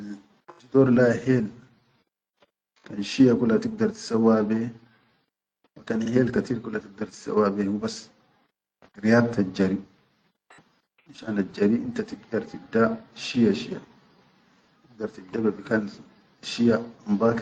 tudor la hel, kan shiya kula tigdar tisawwa be wa kan hel katir kula tigdar tisawwa be hubas riyadtal jari, finshan ajjari inta tigdar tibda shiya shiya, tigdar tibda be bikan shiya ambakir